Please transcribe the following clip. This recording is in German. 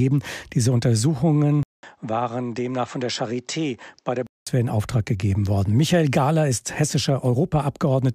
Diese Untersuchungen waren demnach von der Charité bei der Bundeswehr in Auftrag gegeben worden. Michael Gahler ist hessischer Europaabgeordneter